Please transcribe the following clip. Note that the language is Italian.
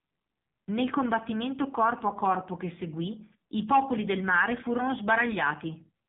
Nel combattimento corpo a corpo che seguì, i Popoli del mare furono sbaragliati.